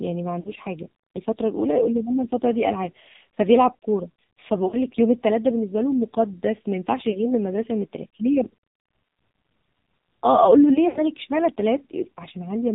يعني ما عندوش حاجه الفتره الاولى يقول لي ماما الفتره دي العاب فبيلعب كوره فبقول لك يوم التلات ده بالنسبه له مقدس ما ينفعش يغيب من المدرسه يوم التلات ليه يا- اه اقول له ليه مالك اشمعنى التلات يقول- عشان عندي يا